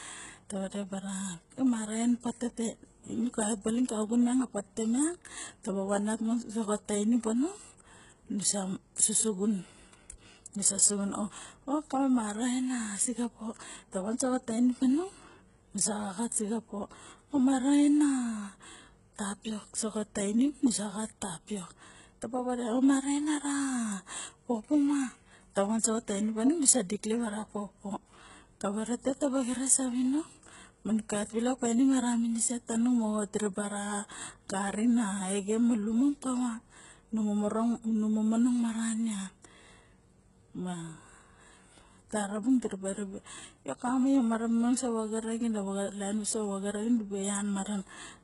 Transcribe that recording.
tavade bara mar en patete mu kaiot baling ka xun patete mu kaiot baling ka xun patete miang nusa susuxun okava mara ena sixapo. tavan soxa tanim panung nusa xaxat sixapo, o mara ena tapiok nu sa vanso xa tainim nusa xaxat tapiok taba vade, o mara ena ra popo ma nu vanso xa tanim nusa diklep popo, kave ras tet taba xerexes, savinun man kaiot bilok ka ilep miniset tanung o diraba ra ba baling i exem ma lumom kava, nu mononong ribe yo kama meyo mara momonong ra vaga kaxin voso xa vga raxin dibu eyan maran